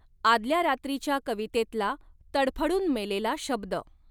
आदल्या रात्रीच्या कवितेतला तडफडून मेलेला शब्द